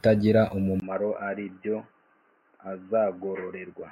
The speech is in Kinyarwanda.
ibitagira umumaro ari byo azagororerwa